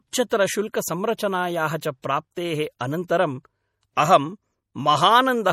उच्चतरशुल्कसंरचनायाः च प्राप्तेः अनन्तरम् अहं महानन्दः